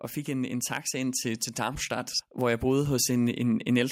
og fik en, en taxa ind til, til Darmstadt, hvor jeg boede hos en, en, en ældre